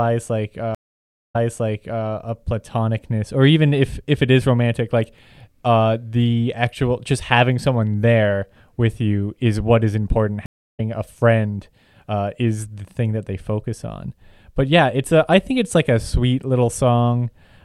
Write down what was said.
like uh, a platonicness, or even if if it is romantic, like uh, the actual just having someone there with you is what is important. Having a friend uh, is the thing that they focus on. But yeah, it's a. I think it's like a sweet little song